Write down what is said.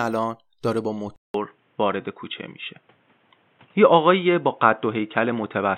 الان داره با موتور وارد کوچه میشه. یه آقایی با قد و هیکل متوسط